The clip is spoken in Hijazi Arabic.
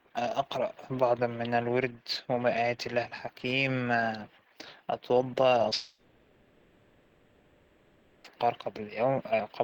جداً، لكن خلينى أحكى إنى عندى نقاط قوة أكثر